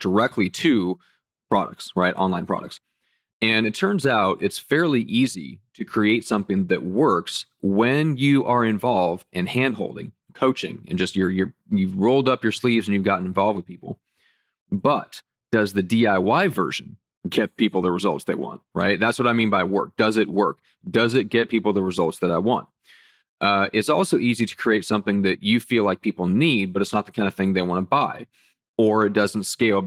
directly to products, right? Online products. And it turns out it's fairly easy to create something that works when you are involved in handholding, coaching, and just you're, you're you've rolled up your sleeves and you've gotten involved with people. But does the DIY version get people the results they want? Right. That's what I mean by work. Does it work? Does it get people the results that I want? Uh, it's also easy to create something that you feel like people need, but it's not the kind of thing they want to buy, or it doesn't scale